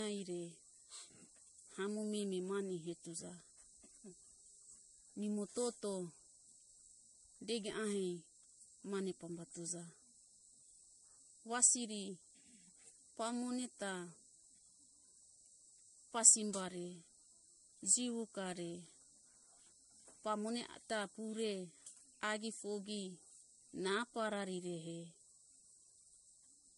eire hamo mime mane hetuza nimo toto dege ahei mane pambatuza wasiri pamone ta pasimbare jiwokare pamone ata pure agi fogi na apa rarirehe